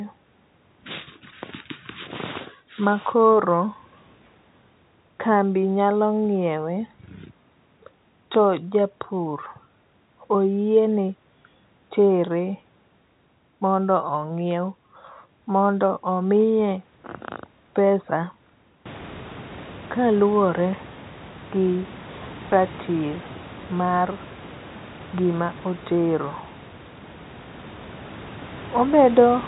makoro kambi nyalo ng'iewe to japur oyiene tere mondo ong'iew mondo omiye pesa kaluwore gi ratil mar gima otero. Obedo